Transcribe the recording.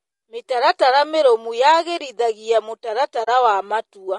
Mĩtaratara mĩrũmu yagĩrithagia mũtaratara wa matua.